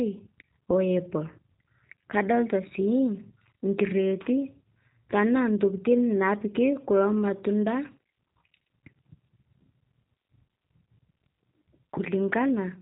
o apple. Kadolita sii nkreeti tanaa ntokitin napiki kulo matunda kulingana